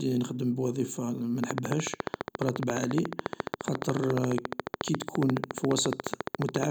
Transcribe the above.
ملي نخدم بوظيفة ما نحبهاش براتب عالي ، خاطر كي تكون في وسط